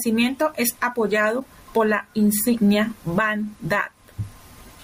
acontecimiento es apoyado por la insignia Ban That.